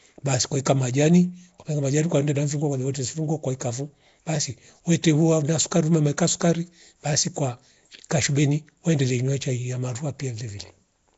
basi kwaika majani kweka majani kwa ndedavi ungoliwote sifungo kwaikavo basi wete hua na sukari umemeka sukari basi kwa kashubeni wendilia inywa chai marua pia vilevile